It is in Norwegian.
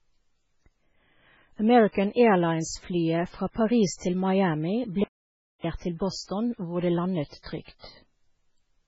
American Airlines-flyet fra Paris til Miami ble omdirigert til Boston hvor det landet trygt.